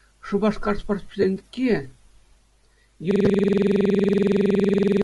Шупашкар спортсменки